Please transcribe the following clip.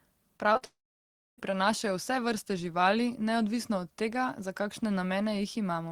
Prav prenašajo vse vrste živali, neodvisno od tega, za kakšne namene jih imamo.